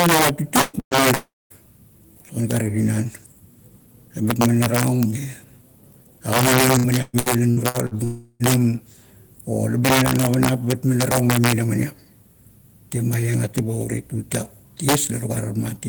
usingnualap tituot la non talagen gare tina. Ebat man naraung me, aga non inaminiap mirie la nurau laba nomenam, o laba nala navanap, bat man narau me inaminiap. Temaieng, atabo uriet u tatak ties la tuga taramang;